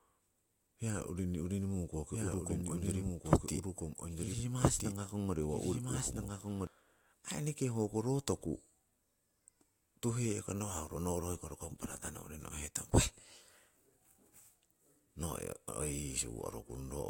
hiya urini urini mukoki urukong ongyori poti kirisimasi tangamong owo urii uhumo, aii eneke hoko ro toku tuhe'kong nawa' hoikoh rokong nowori parata nowori no'hetong weh, no oi yii shoe oru kunro, no